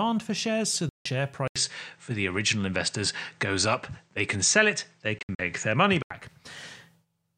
demand for shares, so share price for the original investors goes up. They can sell it, they can make their money back.